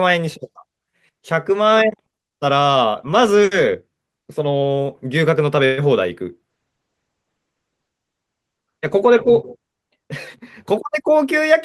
万円にしようか。100万円だったら、まず、その、牛角の食べ放題行く。いや、ここでこう、ここで高級焼